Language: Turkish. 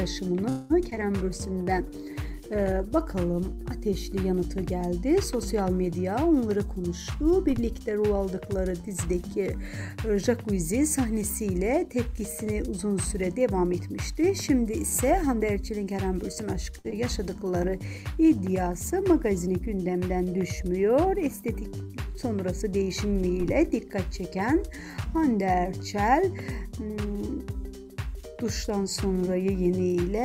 paylaşımını Kerem Bürsin'den ee, bakalım ateşli yanıtı geldi. Sosyal medya onları konuştu. Birlikte rol aldıkları dizideki e, jacuzzi sahnesiyle tepkisini uzun süre devam etmişti. Şimdi ise Hande Erçel'in Kerem Bürsin aşkı yaşadıkları iddiası magazini gündemden düşmüyor. Estetik sonrası değişimiyle dikkat çeken Hande Erçel hmm, duştan sonra yeniyle. ile